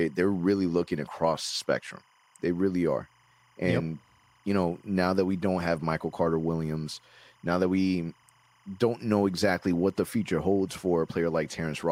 they're really looking across the spectrum. They really are. And, yep. you know, now that we don't have Michael Carter Williams, now that we don't know exactly what the future holds for a player like Terrence